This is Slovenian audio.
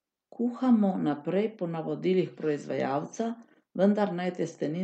Kuhamo naprej po navodilih proizvajalca, vendar naj testenine